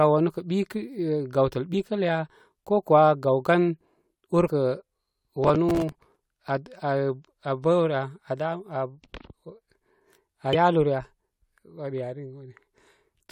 kaw wanu kə ɓikəl gawtəl ɓikəl ya? Ko kuwa gaw gan ur kə wanu aa bəw rəya? aa yalu rə ya?